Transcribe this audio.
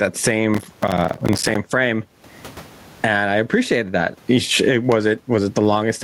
that same uh in the same frame and i appreciated that it was it was it the longest